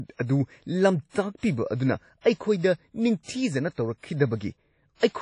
ꯑꯗꯨ ꯂꯝꯇꯥꯛꯄꯤꯕ ꯑꯗꯨꯅ ꯑꯩꯈꯣꯏꯗ ꯅꯤꯡꯊꯤꯖꯅ ꯇꯧꯔꯛꯈꯤꯗꯕꯒꯤ